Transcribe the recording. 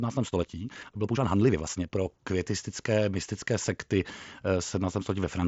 17. století, byl používán hanlivě vlastně pro květistické, mystické sekty 17. Eh, století ve